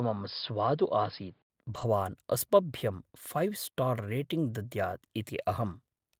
स्वादु आसीत्, भवान् अस्मभ्यं फैव् स्टार् रेटिङ्ग् दद्यात् इति अहम्